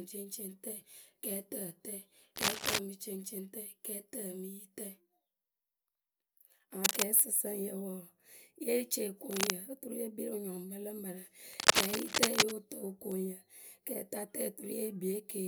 kɛɛfaŋceŋceŋtǝ. kɛɛtǝtǝ, kɛɛtǝ mǝ ceŋceŋtǝ, kɛɛtǝ mǝ yitǝ, Aŋ kɛɛsɨsǝŋyǝ wɔɔ, yée ce okoŋyǝ oturu le kpii rɨ wǝnyɔŋkpǝ lǝ mǝrǝ. Kɛɛyitǝ yóo tu okoŋyǝ, kɛɛtatǝ oturu yeh kpii